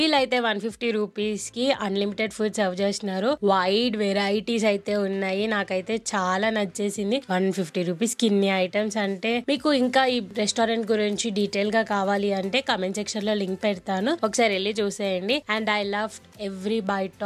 వీళ్ళైతే one fifty rupees కి unlimited food serve చేస్తున్నారు వైడ్ వెరైటీస్ అయితే ఉన్నాయి నాకైతే చాలా నచ్చేసింది వన్ ఫిఫ్టీ రూపీస్ కి ఇన్ని ఐటమ్స్ అంటే మీకు ఇంకా ఈ రెస్టారెంట్ గురించి డీటెయిల్ గా కావాలి అంటే కమెంట్ సెక్షన్ లో లింక్ పెడతాను ఒకసారి వెళ్ళి చూసేయండి and I love every byte